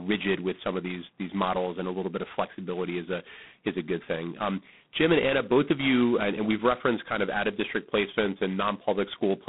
of rigid with some of these these models and a little bit of flexibility is a is a good thing um, Jim and Anna both of you and, and we've referenced kind of out of district placements and non-public school